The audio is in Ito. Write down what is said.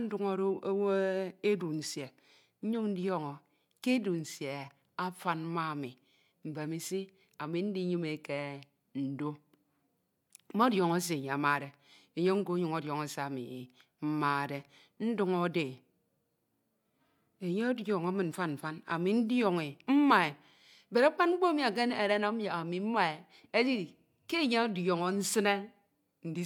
ndun̄ọre owii, owii edú nsìe, nyun̄ ndion̄ọ ke edu nsie afan ma ami, nibemisi ami ndinyiinee ke ndo, mọdiọn̄o se enye amade, enye nko ọnyun ọdiọnọ se ami mmade n dunore e enye ọdiọn̄ọ min nfannifan ami ndiọn̄ọe nimae bed akpan nikpa emì ekenehere anani yak ami mma e edi ke enye ọdiọn̄ọ nsine